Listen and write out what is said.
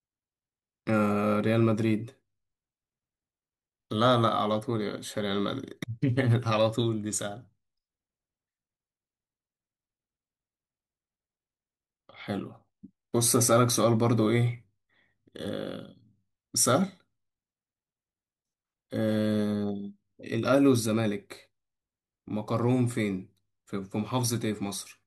آه ريال مدريد لا لا على طول يا باشا ريال مدريد على طول دي سهلة حلو بص أسألك سؤال برضو ايه آه سهل آه الأهلي والزمالك مقرهم فين في, في محافظة ايه في مصر